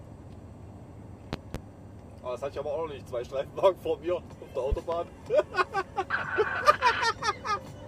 Das hatte ich aber auch noch nicht. Zwei Streifenwagen vor mir auf der Autobahn.